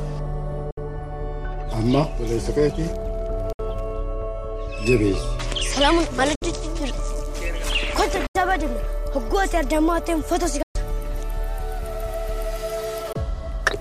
amma, boleh sekali. ደቤዝ ሰላሙን ማለት ኮንት አዲስ አበባ ደም ህጎት ያዳማቴን ፎቶ ሲጋሳ